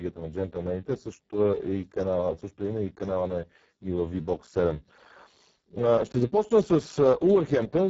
Лигата на джентълмените. Също, е и канала, също има и канала на ни в VBOX 7. Ще започна с Уърхемптън,